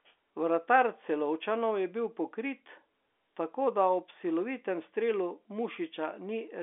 Vratar Celovčanov je bil pokrit, tako da ob silovitem strelu Mušiča ni